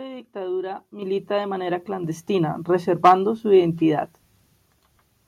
de dictadura milita de manera clandestina, reservando su identidad.